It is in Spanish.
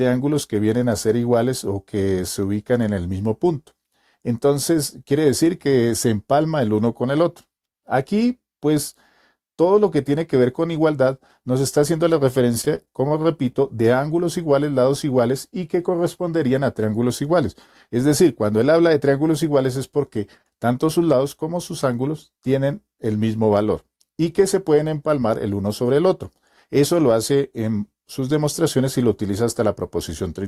triángulos que vienen a ser iguales o que se ubican en el mismo punto. Entonces, quiere decir que se empalma el uno con el otro. Aquí, pues, todo lo que tiene que ver con igualdad nos está haciendo la referencia, como repito, de ángulos iguales, lados iguales y que corresponderían a triángulos iguales. Es decir, cuando él habla de triángulos iguales es porque tanto sus lados como sus ángulos tienen el mismo valor y que se pueden empalmar el uno sobre el otro. Eso lo hace en sus demostraciones y lo utiliza hasta la proposición